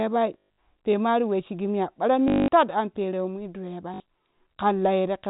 durebai pemoi ti we shigim yaa ɓaara min tat an perea mai durebai kan layeri